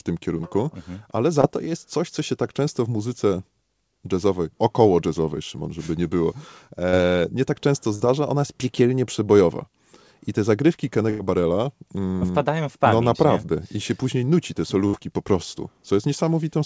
w tym kierunku, mhm. ale za to jest coś, co się tak często w muzyce jazzowej, około jazzowej, Szymon, żeby nie było, e, nie tak często zdarza. Ona jest piekielnie przebojowa. I te zagrywki Kenego Barela. Mm, wpadają w pamięć. No naprawdę. Nie? I się później nuci te solówki po prostu. Co jest niesamowitą